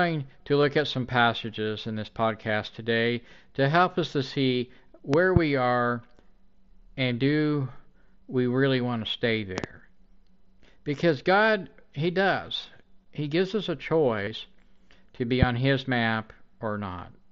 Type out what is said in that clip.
going to look at some passages in this podcast today to help us to see where we are and do we really want to stay there. Because God, He does. He gives us a choice to be on His map or not.